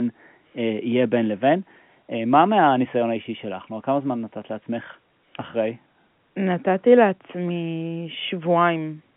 אה, יהיה בין לבין. אה, מה מהניסיון האישי שלך? נו, כמה זמן נתת לעצמך אחרי? נתתי לעצמי שבועיים.